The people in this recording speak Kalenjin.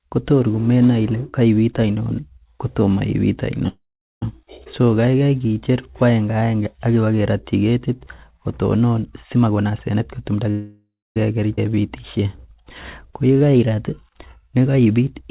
kotokor komenae Ile koibit ainon kotomo ibit ainon. so kaikai kecher koaengeaenge akobakerotie ketit kotonon simakoon asenet kotumtagee kerichek kebitisien. Koyekairat nekoibit